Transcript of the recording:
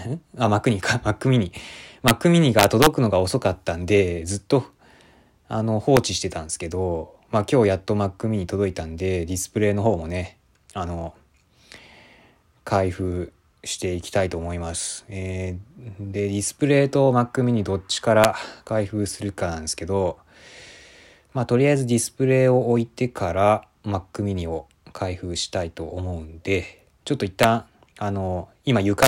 んあ、Mac にか、Mac mini。Mac mini が届くのが遅かったんで、ずっと、あの、放置してたんですけど、まあ今日やっと Mac mini 届いたんで、ディスプレイの方もね、あの、開封していきたいと思います。えー、で、ディスプレイと Mac mini どっちから開封するかなんですけど、まあ、とりあえずディスプレイを置いてから Mac mini を開封したいと思うんで、ちょっと一旦、あの、今床